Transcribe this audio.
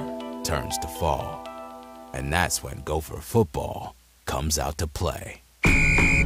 turns to fall, and that's when Gopher football comes out to play. So